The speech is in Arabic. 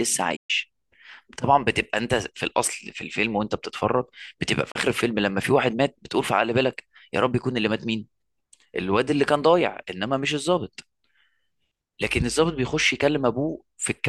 لسه عايش طبعا بتبقى انت في الاصل في الفيلم وانت بتتفرج بتبقى في اخر الفيلم لما في واحد مات بتقول في عقل بالك يا رب يكون اللي مات مين الواد اللي كان ضايع انما مش الضابط لكن الضابط بيخش يكلم ابوه في